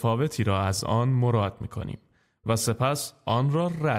متفاوتی را از آن مراد می کنیم و سپس آن را رد